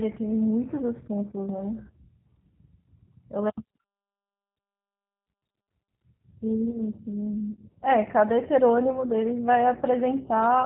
ele tem muitos assuntos, né? Eu lembro, sim, sim. É, cada heterônimo dele vai apresentar